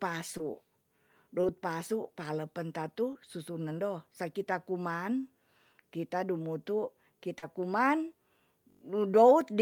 pasu. dout pasu palepen tatu susut nendo sekita kuman kita dumutu kita kuman du dout di